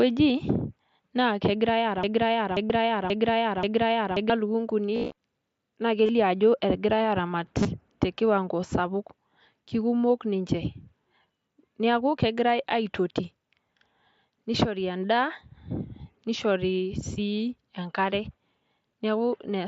tenewueji naa kegirai aramaat lukunguli naa keiloo ajoo etigirai aramaat te kiwango sapuuk kikumook ninchee. Naaku kegirai aitoti neishoori endaa. Neishoori sii enkare. Naaku nia